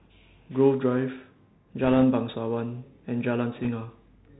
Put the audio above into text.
Grove Drive Jalan Bangsawan and Jalan Singa